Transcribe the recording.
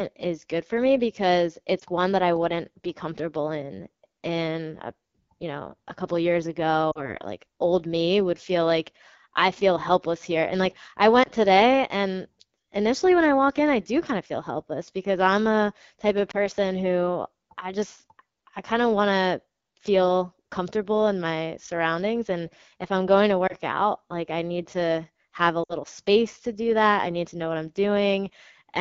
is good for me because it's one that I wouldn't be comfortable in in a you know, a couple years ago like old me would feel like I feel helpless here. And like I went today and initially when I walk in, I do kind of feel helpless because I'm a type of person who I just I kind of want to feel comfortable in my surroundings and if I'm going to work out, like I need to have a little space to do that. I need to know what I'm doing